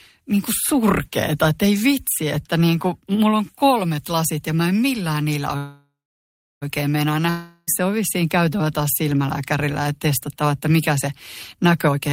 niin kuin surkeeta, että ei vitsi, että niin kuin, mulla on kolmet lasit ja mä en millään niillä oikein meinaa nähdä. se on vissiin käytävä taas silmälääkärillä ja testattava, että mikä se näkö oikein